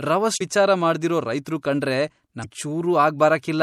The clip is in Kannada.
ರವಷ್ಟೂ ವಿಚಾರ ಮಾಡ್ದಿರೋ ರೈತ್ರು ಕಂಡ್ರೆ ನಂಗೊಂಚೂರೂ ಆಗ್ಬರಾಕಿಲ್ಲ.